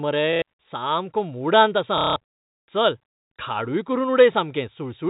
मरे सामकों मुडांत आसां चल, खाडूय करून उडय सामकें सुळसुळीत.